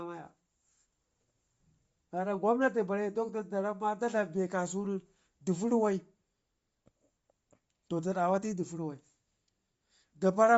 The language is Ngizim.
maya kaɗa gwamnati bere dakda da dlam be kasu nen dillu ruwai to da ɗawate duvu ruwai dabara